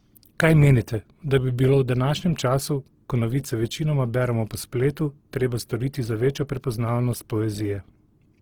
Kaj menite, da bi bilo v današnjem času, ko novice večinoma beremo po spletu, treba storiti za večjo prepoznavnost poezije?